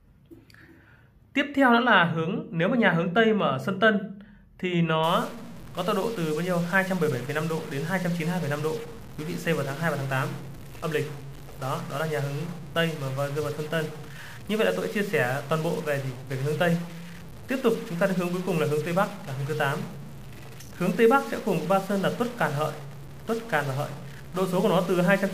tiếp theo đó là hướng nếu mà nhà hướng tây mà ở sân tân thì nó có tọa độ từ bao nhiêu 277,5 độ đến 292,5 độ quý vị xây vào tháng 2 và tháng 8 âm lịch đó đó là nhà hướng tây mà vào rơi vào sân tân như vậy là tôi đã chia sẻ toàn bộ về gì về cái hướng tây tiếp tục chúng ta đến hướng cuối cùng là hướng tây bắc là hướng thứ 8 hướng tây bắc sẽ cùng ba sơn là tuất càn hợi Tuất can và Hợi. Độ số của nó từ